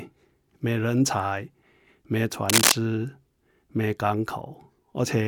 没人才、没船只、没港口，而且